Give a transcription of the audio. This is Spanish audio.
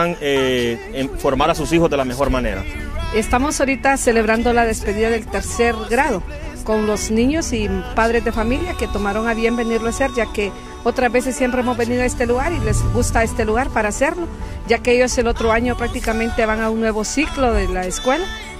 eh, formar a sus hijos de la mejor manera. Estamos ahorita celebrando la despedida del tercer grado con los niños y padres de familia que tomaron a bien venirlo a hacer, ya que otras veces siempre hemos venido a este lugar y les gusta este lugar para hacerlo, ya que ellos el otro año prácticamente van a un nuevo ciclo de la escuela,